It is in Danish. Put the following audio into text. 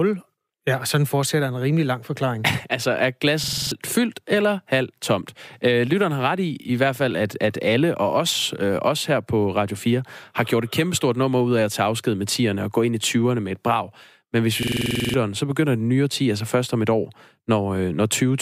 0, Ja, og sådan fortsætter en rimelig lang forklaring. altså, er glasset halvt fyldt eller halvt tomt? Øh, lytteren har ret i, i hvert fald, at, at alle og os, øh, os her på Radio 4, har gjort et kæmpestort nummer ud af at tage afsked med tierne og gå ind i 20'erne med et brag. Men hvis vi lytteren, så begynder den nye 10, altså først om et år, når, øh, når 2020